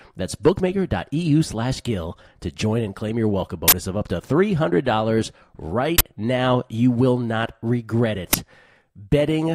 That's bookmaker.eu slash gill to join and claim your welcome bonus of up to $300 right now. You will not regret it betting